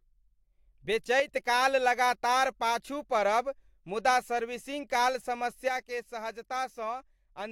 बेचैत काल लगातार पाछू पड़ब मुदा सर्विसिंग काल समस्याकेँ सहजतासँ